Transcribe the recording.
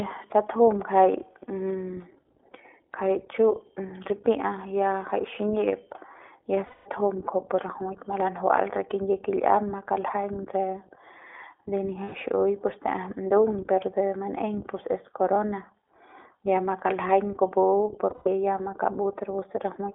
statjum ngjai ngjai chu ripia ya jai xiñi'ip ya statjum kujupu rajuik malanjual re kingyiep kil'iam makaljaiñ re ne niñja xi'iui pus ta'ejem ndung per de man'eiñ pus es corona ya makaljaiñ kupu por ke ya makambut rapu se